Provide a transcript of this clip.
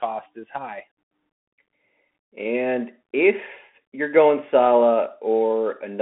cost is high. And if you're going Salah or